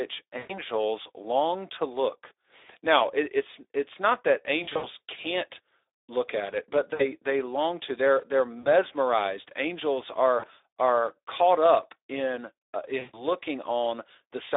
which angels long to look now it, it's it's not that angels can't look at it but they they long to they're they're mesmerized angels are are caught up in uh, in looking on the